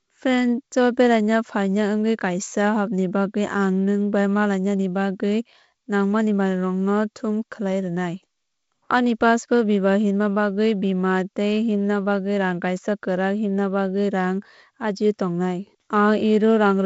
France o bairaina phaina wngwi kaisa hapni bagwi ang nwng bai malainani bagwi nangmani manwirokno thum khlaiwi rwnai. Ani passport visa himna bagwi bima tei himna bagwi rang kaisa kwrak himna bagwi rang ajio tongnai. Ang euro rang